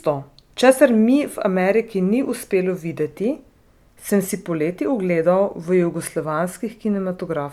česar mi v Ameriki ni uspelo videti, sem si poleti ogledal v jugoslovanskih kinematografih.